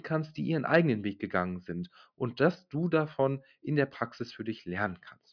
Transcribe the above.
kannst, die ihren eigenen Weg gegangen sind und dass du davon in der Praxis für dich lernen kannst.